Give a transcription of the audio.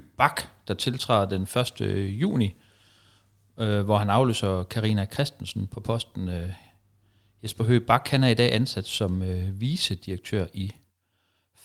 Høbak, der tiltræder den 1. Øh, juni, øh, hvor han afløser Karina Christensen på posten. Øh, Jesper Høbak han er i dag ansat som øh, vicedirektør i